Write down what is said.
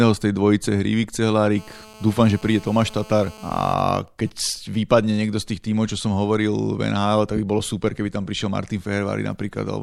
z tej dvojice Hrivík Cehlárik. Dúfam, že príde Tomáš Tatar a keď vypadne niekto z tých tímov, čo som hovoril v NHL, tak by bolo super, keby tam prišiel Martin Ferrari napríklad alebo